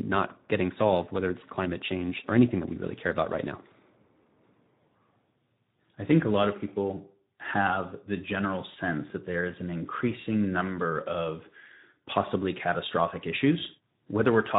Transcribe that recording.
not getting solved, whether it's climate change or anything that we really care about right now? I think a lot of people have the general sense that there is an increasing number of possibly catastrophic issues, whether we're